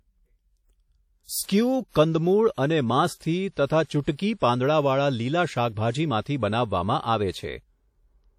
Skew કંદમૂળ અને માંસથી તથા ચુટગી પાંદડાંવાળાં લીલાં શાકભાજીમાંથી બનાવવામાં આવે છે.